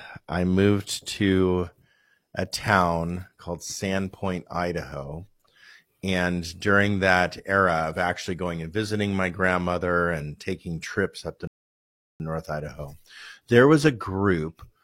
I moved to a town called Sandpoint, Idaho. And during that era of actually going and visiting my grandmother and taking trips up to North Idaho, there was a group